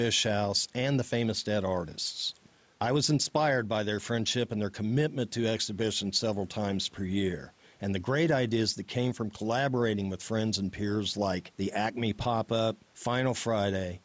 Fisch Haus and the famous dead artists. I was inspired by their friendship and their commitment to exhibitions several times per year and the great ideas that came from collaborating with friends and peers like the Acme Pop Up, Final Friday,